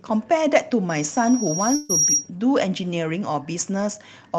compare that to my son who wants to be do engineering or business or